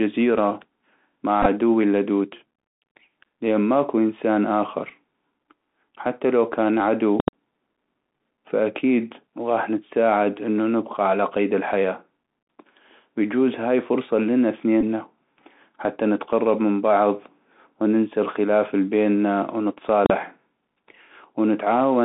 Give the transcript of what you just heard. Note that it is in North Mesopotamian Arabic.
بالجزيرة مع عدوي اللدود ، لان ماكو انسان آخر ،حتى لو كان عدو فأكيد غاح نتساعد انو نبقى على قيد الحياة ، ويجوز هاي فرصة النا ثنينا حتى نتقرب من بعض وننسى الخلاف البينا ونتصالح ، ونتعاون